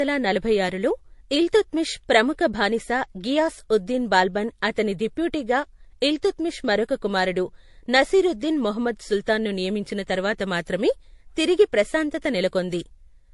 నలభై ఆరులో ఇల్తుత్మిష్ ప్రముఖ బానిస ఘియాస్ ఉద్ దిన్ బాల్బన్ అతని డిప్యూటీగా ఇల్తుత్మిష్ మరొక కుమారుడు నసీరుద్దీన్ మహ్ముద్ సుల్తాన్ను నియమించిన తరువాత మాత్రమే తిరిగి ప్రశాంతత నెలకొంది.